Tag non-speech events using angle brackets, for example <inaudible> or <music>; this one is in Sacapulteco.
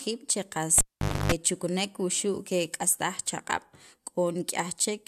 awajiib' che qas kechuknek wuxu' kek'astaj chaq'ab' <noise> k'o nik'yaj chek